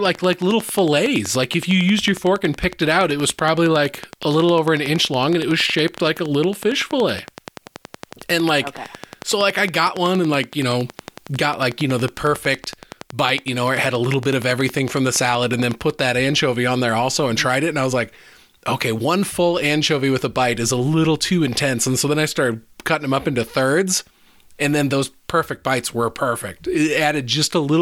like like little fillets like if you used your fork and picked it out it was probably like a little over an inch long and it was shaped like a little fish fillet and like okay. so like i got one and like you know got like you know the perfect bite you know it had a little bit of everything from the salad and then put that anchovy on there also and tried it and i was like okay one full anchovy with a bite is a little too intense and so then i started cutting them up into thirds and then those perfect bites were perfect. It added just a little